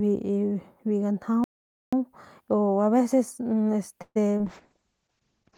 biu ganjau o aveces este